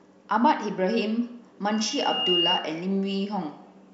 Ahmad Ibrahim Munshi Abdullah and Lim Yew Hock